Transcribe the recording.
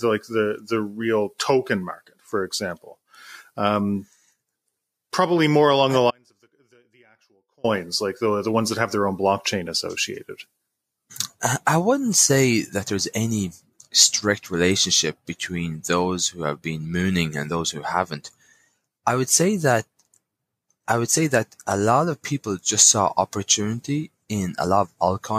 like the, the real token market, for example. Um, probably more along the lines coins, like the, the ones that have their own blockchain associated. I wouldn't say that there's any strict relationship between those who have been mooning and those who haven't. I would say that I would say that a lot of people just saw opportunity in a lot of altcoins